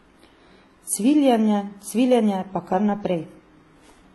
Cviljenje, cviljenje pa kar naprej.